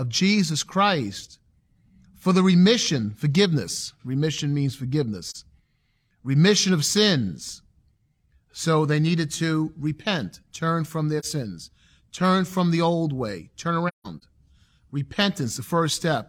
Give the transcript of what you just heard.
of Jesus Christ for the remission, forgiveness. Remission means forgiveness remission of sins, so they needed to repent, turn from their sins, turn from the old way, turn around. Repentance, the first step.